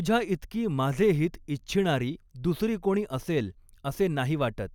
तुझ्या इतकी माझे हित इच्छिणारी दुसरी कोणी असेल असे नाही वाटत.